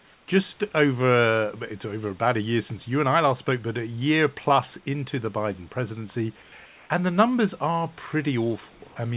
just over it's over about a year since you and I last spoke, but a year plus into the Biden presidency, and the numbers are pretty awful. I mean,